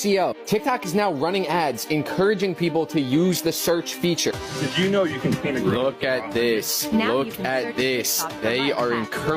SEO. TikTok is now running ads encouraging people to use the search feature. Did you know you can Look at this. Now Look at this. TikTok they are encouraging